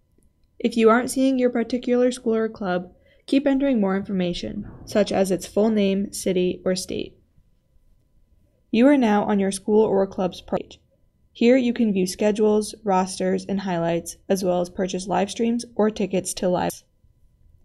If you aren't seeing your particular school or club, keep entering more information, such as its full name, city, or state. You are now on your school or club's profile page. Here you can view schedules, rosters, and highlights, as well as purchase live streams or tickets to live